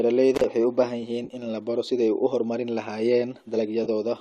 Beeralayda waxay u baahan yihiin in la baro sidii ay u horumarin lahaayeen dalagyadooda.